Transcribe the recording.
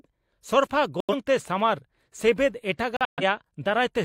ᱥᱚᱨᱯᱷᱟ ᱜᱚᱱᱚᱝ ᱛᱮ ᱥᱟᱶᱟᱨ ᱥᱮᱵᱮᱫ ᱮᱴᱟᱜᱟᱜ ᱨᱮᱭᱟᱜ ᱫᱟᱨᱟᱭ ᱛᱮ